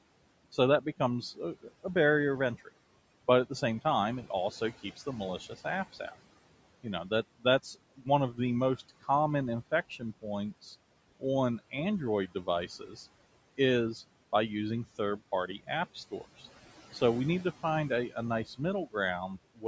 So that becomes a, a barrier of entry, but at the same time, it also keeps the malicious apps out. You know that that's one of the most common infection points on Android devices is by using third party app stores so we need to find a, a nice middle ground